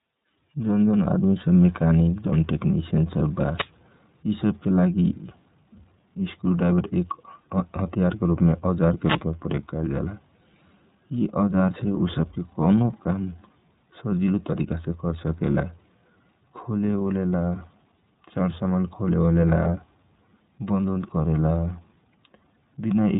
जौन जौन आदमी सब मेकानिक ओर टेकनिसियन सबवाइ सबके लागी इस्क्रुडाइभ एक औजार के रूपमे प्रयोग होवेला इ औजार से इसब कौनो काम सजिलो तरिकाछे कर सकेला खोले ओलेला स समान खोलेला बनदओनद करेला विना